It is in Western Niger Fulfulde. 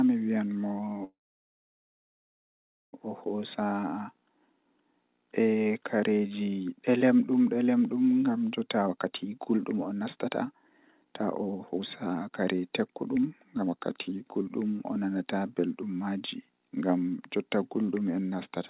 mi yidaahayaniya malla ko saklata am to midon laara. Amma nyamuki to goddo don walla am nyamuki mi midon yia mi buran nyamugo nyamdu man duddum.